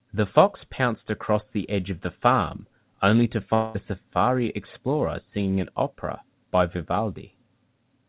The fox pounced across the edge of the farm, only to find a safari explorer singing an opera by Vivaldi.